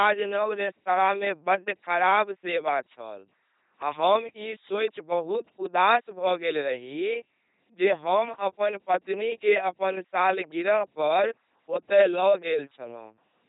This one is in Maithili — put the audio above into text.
नव रेस्तराँमे बड्ड खराब सेवा छल आ हम ई सोचि बहुत उदास भऽ गेल रही जे हम अपन पत्नीकेँ अपन सालगिरह पर ओतय लऽ गेल छलहुँ।